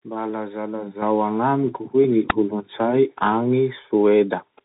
Mba lazalazao agnamiko hoe ny kolotsay agny Soeda?